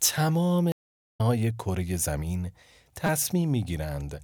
تمام انسانهای کره زمین تصمیم میگیرند